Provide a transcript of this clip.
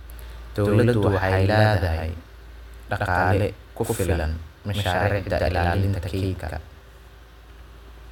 Dawladdu waxay la'dahay dhaqaale ku filan mashaariicda ilaalinta kaynta.